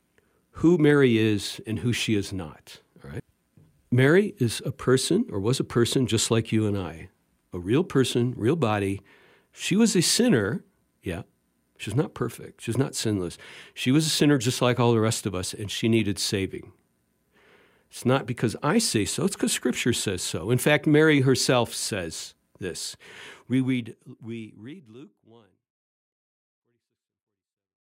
who Mary is and who she is not. All right? Mary is a person, or was a person, just like you and I, a real person, real body. She was a sinner, yeah, She's not perfect. She's not sinless. She was a sinner just like all the rest of us, and she needed saving. It's not because I say so, it's because Scripture says so. In fact, Mary herself says this. We read, we read Luke 1 46 and 47.